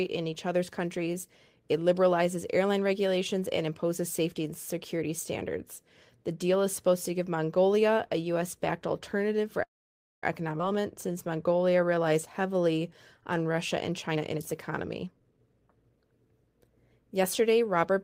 in each other's countries it liberalizes airline regulations and imposes safety and security standards. The deal is supposed to give Mongolia a US backed alternative for economic development since Mongolia relies heavily on Russia and China in its economy. Yesterday, Robert